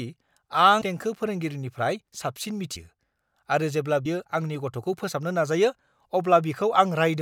आं देंखो फोरोंगिरिनिफ्राय साबसिन मिथियो आरो जेब्ला बियो आंनि गथ'खौ फोसाबनो नाजायो अब्ला बिखौ आं रायदोंमोन।